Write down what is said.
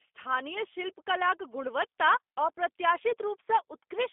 स्थानीय शिल्पकलाक गुणवत्ता अप्रत्याशित रूपसँ उत्कृष्ट